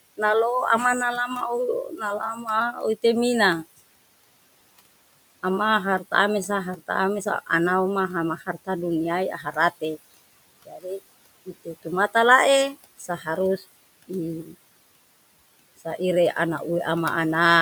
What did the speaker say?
naloa ama nalama ou nalama oitimina. Ama harta mesaha harta mesaha anau maha- maha harta duniai harta aharate. Jadi ititumata lae saharus i saire anui ama ana